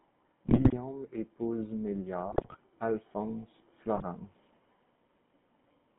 Guillaume épouse Melior, Alphonse Florence.